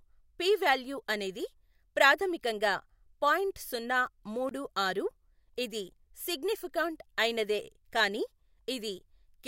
P value అనేది ప్రాథమికంగా point సున్న మూడు ఆరు, ఇది సిగ్నిఫికాంట్ అయినదే కానీ ఇది